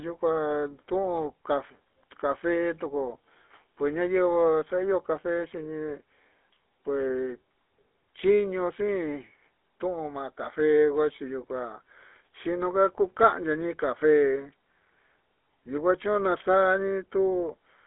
ñuu kuá tuun café tukó, ko'o ña'a yenguó xano'o café xin pues chiño'o xin toma cafe kuachi yo'ó ká xhino ka'a kukan niye cafe yuu kua chona xayii tuu,